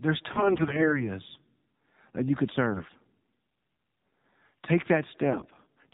There's tons of areas that you could serve. Take that step.